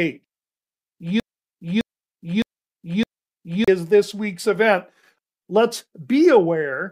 is this week's event. Let's be aware